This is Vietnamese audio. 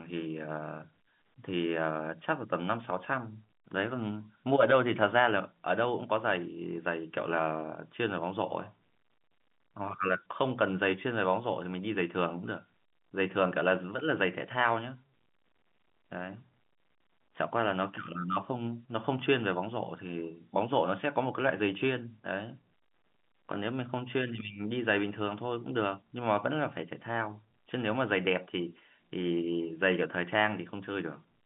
thì ờ, thì ờ, chắc là tầm năm sáu trăm đấy còn mua ở đâu thì thật ra là ở đâu cũng có giày giày kiểu là chuyên về bóng rổ ấy hoặc là không cần giày chuyên về bóng rổ thì mình đi giày thường cũng được giày thường kiểu là vẫn là giày thể thao nhá đấy chẳng qua là nó kiểu là nó không nó không chuyên về bóng rổ thì bóng rổ nó sẽ có một cái loại giày chuyên đấy còn nếu mình không chuyên thì mình đi giày bình thường thôi cũng được nhưng mà vẫn là phải thể thao chứ nếu mà giày đẹp thì thì giày kiểu thời trang thì không chơi được